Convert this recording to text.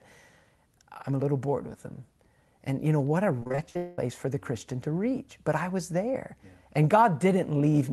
I'm a little bored with him. And you know, what a wretched place for the Christian to reach. But I was there. Yeah. And God didn't leave